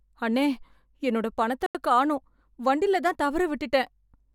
அண்ணே, என்னோட பணத்த காணோம், வண்டில தான் தவற விட்டுட்டேன்.